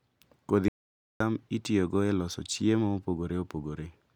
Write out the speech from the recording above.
Kodhi cham itiyogo e loso chiemo mopogore opogore.